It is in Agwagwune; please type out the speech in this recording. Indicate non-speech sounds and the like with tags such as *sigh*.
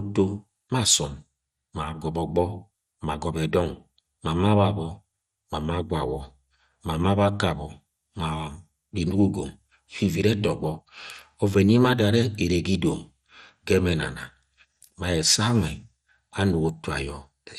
utu ma asom *noise* ma agobo ogbe ma agobe dong ma-ma babo ma-ma gwawo ma-ma baka abo ma-a inuk ugom uciviri eto ogbo *hesitation* oven ye emo adoro are ere ga idom ge mo enana ma-esanwe anug utu ayo